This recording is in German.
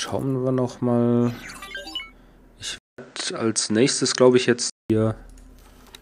schauen wir noch mal. Ich werde als nächstes, glaube ich, jetzt hier